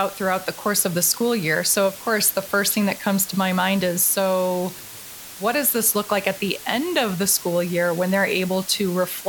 out throughout the course of the school year. So, of course, the first thing that comes to my mind is so, what does this look like at the end of the school year when they're able to reflect